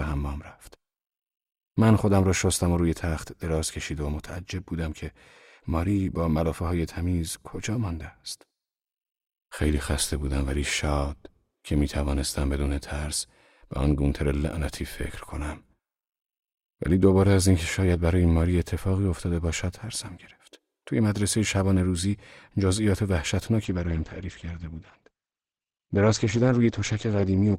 حمام رفت. من خودم را شستم و روی تخت دراز کشید و متعجب بودم که ماری با ملافه های تمیز کجا مانده است؟ خیلی خسته بودم ولی شاد که می توانستم بدون ترس به آن گونتر لعنتی فکر کنم. ولی دوباره از اینکه شاید برای ماری اتفاقی افتاده باشد ترسم گرفت. توی مدرسه شبانه روزی جزئیات وحشتناکی برایم تعریف کرده بودند. دراز کشیدن روی تشک قدیمی و